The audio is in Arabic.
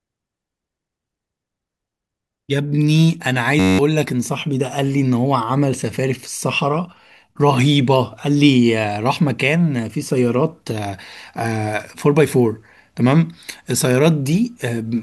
يا ابني انا عايز اقول لك ان صاحبي ده قال لي ان هو عمل سفاري في الصحراء رهيبة قال لي آه، راح مكان فيه سيارات 4 باي 4 تمام السيارات دي آه،